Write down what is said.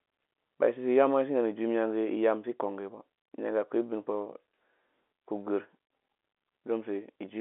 Mba sesu iya ma isi nyam ijui mi nya ngge iyam si kɔnge ba mi nyam gɛ akwei ubin kpɔ gu gwirhidon use? Ijui